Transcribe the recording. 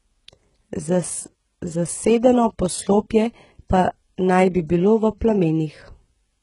Zasedeno poslopje pa naj bi bilo v plamenih.